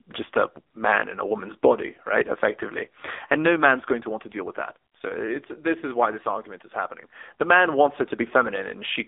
just a man in a woman's body, right? Effectively. And no man's going to want to deal with that. So it's this is why this argument is happening. The man wants her to be feminine and she